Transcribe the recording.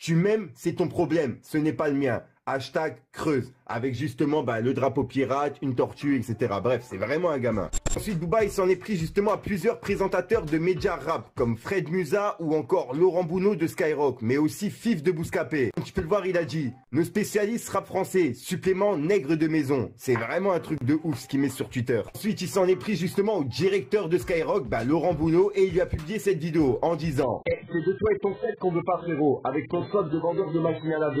tu m'aimes, c'est ton problème, ce n'est pas le mien hashtag creuse, avec justement bah, le drapeau pirate, une tortue, etc. Bref, c'est vraiment un gamin. Ensuite, Booba, il s'en est pris justement à plusieurs présentateurs de médias rap, comme Fred Musa ou encore Laurent Bouno de Skyrock, mais aussi Fif de Bouscapé. Tu peux le voir, il a dit « Nos spécialistes rap français, supplément nègre de maison ». C'est vraiment un truc de ouf ce qu'il met sur Twitter. Ensuite, il s'en est pris justement au directeur de Skyrock, bah, Laurent Bouno, et il lui a publié cette vidéo en disant Eh, c'est de toi et ton Fred qu'on veut pas, frérot, avec ton swag de vendeur de machines à